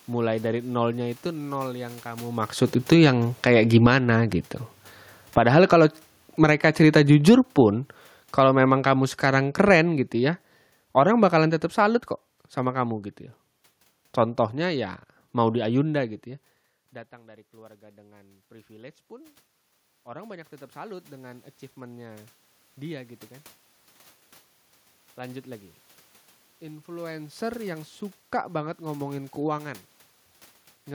mulai dari nolnya itu nol yang kamu maksud itu yang kayak gimana gitu padahal kalau mereka cerita jujur pun kalau memang kamu sekarang keren gitu ya orang bakalan tetap salut kok sama kamu gitu ya contohnya ya Maudi Ayunda gitu ya datang dari keluarga dengan privilege pun orang banyak tetap salut dengan achievementnya dia gitu kan lanjut lagi influencer yang suka banget ngomongin keuangan